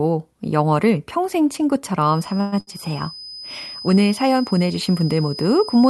영어를 평생 친구처럼 삼아주세요. 오늘 사연 보내주신 분들 모두 굿모닝 팝 3개월